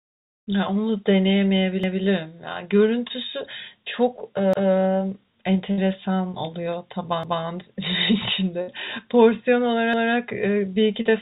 Ya onu deneyemeyebilirim ya. Görüntüsü çok eee, enteresan oluyor tabağın içinde. Porsiyon olarak eee, bir iki